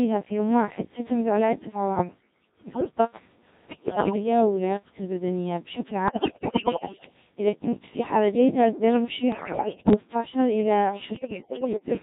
في يوم واحد تعتمد على عدة عوامل مثل الطقس والأرظية ولياقتى البدنية بشكل عام، إذا كنت في حالة جيدة أجدر أمشى حوالي خمستاشر إلى عشرين كيلو متر